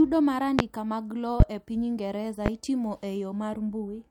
chudo mar andika mag lowo e piny ingereza itimo e yoo mar mbui